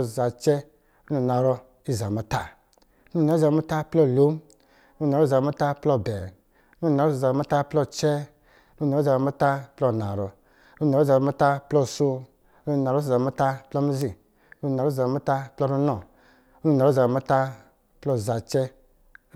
zacɛ, runo narɔ ɔ̄sɔ zabɛ mizi plɔ mata, runo narɔ ɔ̄sɔ zabɛ muta plɔ lo, runo narɔ ɔ̄sɔ zabɛ muta plɔ acɛɛ, runo narɔ ɔ̄sɔ zabɛ muta plɔ acɛɛ, runo narɔ ɔ̄sɔ zabɛ muta plɔ navɔ, runo narɔ ɔ̄sɔ zabɛ muta plɔ asoo, runo narɔ ɔ̄sɔ zabɛ muta plɔ mizi, runo narɔ ɔ̄sɔ zabɛ muta plɔ muta, runo narɔ ɔ̄sɔ zabɛ muta plɔ runɔ, runo narɔ ɔ̄sɔ zabɛ muta plɔ zacɛ,